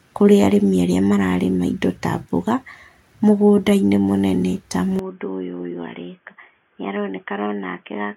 kũrĩ arĩmĩ arĩa mararĩma ĩndo ta mboga mũgũnda inĩ mũnene ta mũndũ ũyũ ũyũ areka nĩaraonekana onake gaka